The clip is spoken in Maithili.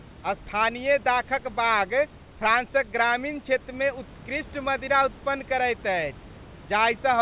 स्थानीय दाखक बाग फ्राँसक ग्रामीण क्षेत्रमे उत्कृष्ट मदिरा उत्पन्न करैत अछि जाहिसँ